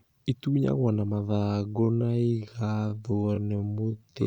Ĩtunyagwo na mathangũ na ĩgathwo nĩ mũtĩ